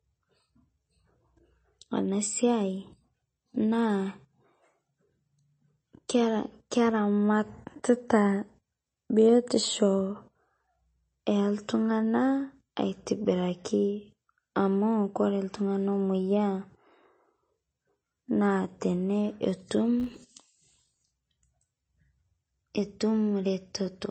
ena siai naa keramatita bietisho ooltunganak aitobiraki. Amu koree iltunganak oomoyia naa etum eretoto.